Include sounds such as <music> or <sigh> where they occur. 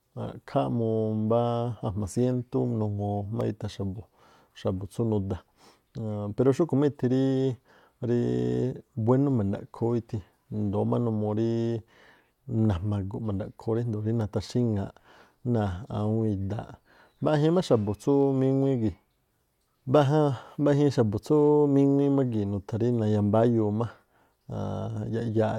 ra̱khááꞌ mu ajma̱ siéntú ú minumuu má itha má xa̱bu̱, xa̱bu̱ tsú nuda. Pero xú̱khu̱ má ithi rí buénú ma̱ndaꞌkhoo ú ithi, ndóó má numuu rí najmaguꞌ ma̱ndaꞌkhoo ú rijndo̱o nathaxíŋa̱aꞌ náa̱ awúún idaaꞌ. Mbaꞌjiin má xa̱bu̱ tsú míŋuíí gii̱- mbaꞌjiin má xa̱bu̱ tsú míŋuíí gii̱- nutha rí naya mbáyuu má <hesitation> yaꞌyááꞌ